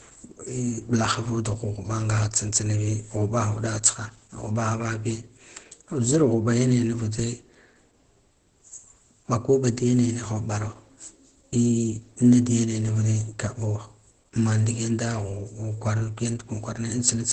palaha fud ghubghaɓa ngaha tsintsinabi ghuɓaha udaha tsiha bahabi zir ghuɓa yene nuvude mɓako badi yene niha parha inna digene muvede ka mɓaha mandiken da ghuɓ ghuɓe kwara kigane nu kwaran kwarane an tsintsina